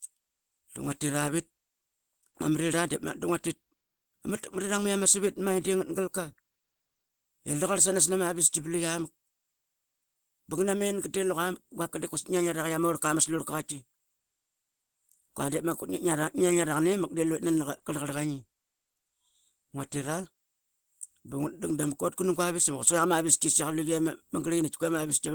dnguatira vit ngumril dep magat dnguatit ama takmarirang mai i ama svitde ngat galka daqarlas samas nama vis blu yiamak banganamenga delu qa mak. Guaka de quasik ngang ngaraqa i qatki ama orlka ma slurlka qua dep magat qutngi ip ngarqa ne mak de lui nani qrlaqrla qangi ngutira bungu dang dama kotka nuga visam quasik yia qama viskia ama. tluqi. amavisama.